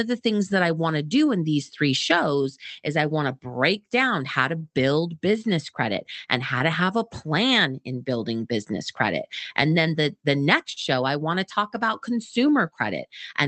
of the things that I want to do in these three shows is I want to break down how to build business credit and how to have a plan in building business credit. And then the, the next show, I want to talk about consumer credit